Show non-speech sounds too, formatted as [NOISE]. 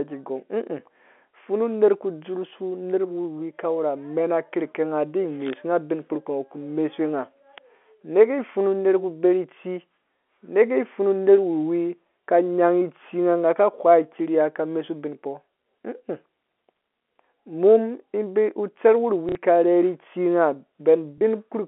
ki gong [HESITATION] pfunu nerh ku dzurh su, nerh wurhuwi kawu na amɛ̃na kirike nga dɛ mesu nga bin kpurkpi ngɔ ku mesuwe nga. neke pfunũ nerh ku berhi itsi nga nga ka hwa iker ya nga ka mesu ubinkpo [HESITATION] mum ibei utserh wurhiwi ka rherhi tsi nga bɛn ubin kurkpi